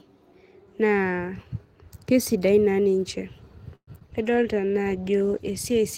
na kesidain ninche adolta ajo esiai